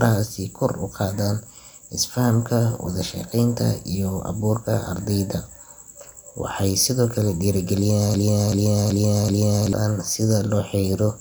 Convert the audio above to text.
barahaasi kor u qaadaan isfahamka, wada shaqaynta iyo hal-abuurka ardayda. Waxay sidoo kale dhiirrigeliyaan bartaan sida loola xiriiro